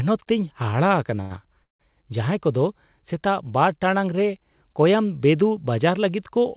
ᱢᱤᱱᱦᱟᱹᱛ ᱛᱮᱧ ᱦᱟᱦᱟᱲᱟ ᱟᱠᱟᱱᱟ ᱡᱟᱦᱟᱭ ᱠᱚᱫᱚ ᱥᱮᱛᱟᱜ ᱒ ᱴᱟᱲᱟᱝ ᱨᱮ ᱠᱳᱭᱟᱢᱵᱮᱫᱩ ᱵᱟᱡᱟᱨ ᱞᱟᱹᱜᱤᱫ ᱠᱚ